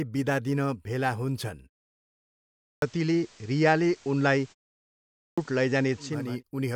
बिदा दिन भेला हुन्छन् भारतीले रियाले उनलाई एयरपोर्ट लैजाने छिन् भनी